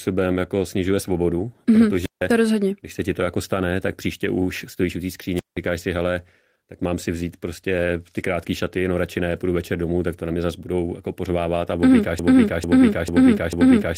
způsobem jako snižuje svobodu, mm-hmm, to rozhodně. když se ti to jako stane, tak příště už stojíš u té skříně říkáš si, hele, tak mám si vzít prostě ty krátké šaty, no radši ne, půjdu večer domů, tak to na mě zase budou jako pořvávat a mhm. oblíkáš